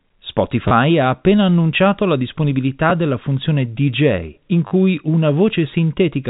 Spotify ha appena annunciato la disponibilità della funzione DJ, in cui una voce sintetica